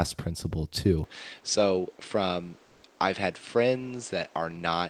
principle too so from I've had friends that are not